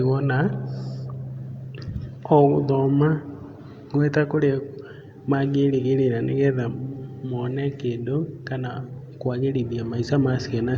ona gũthoma, gwĩ ta kũrĩa mangĩrĩgĩrĩra nĩgetha mone kĩndũ, kana kwagĩrithia maica ma ciana